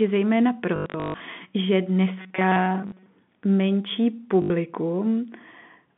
zejména proto, že dneska menší publikum